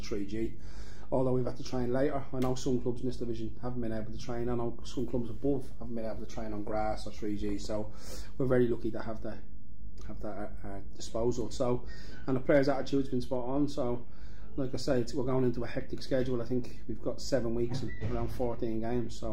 3G. Although we've had to train later, I know some clubs in this division haven't been able to train. I know some clubs above haven't been able to train on grass or 3G. So we're very lucky to have that have that uh, disposal. So, and the players' attitude's been spot on. So, like I said, we're going into a hectic schedule. I think we've got seven weeks and around 14 games. So